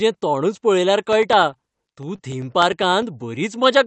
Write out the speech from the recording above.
तोंडूच पळयल्यार कळटा, तूं थीम पार्कांत बरीच मजा